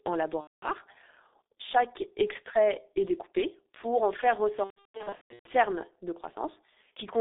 en laboratoire. Chaque extrait est découpé pour en faire ressortir les cernes de croissance, qui